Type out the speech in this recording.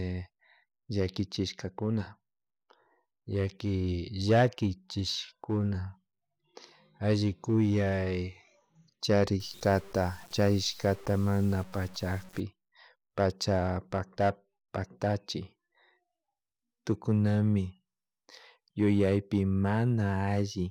llakichishkauna yaki llakichishkuna alli kuyay charikta charishkata mana pachapik pacha pakta paktachi tukunami yuyaypi mana alli